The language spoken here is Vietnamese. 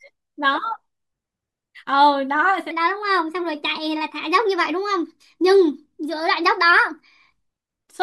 đó ờ đó là xe đó đúng không xong rồi chạy là thả dốc như vậy đúng không nhưng giữa đoạn dốc đó xuất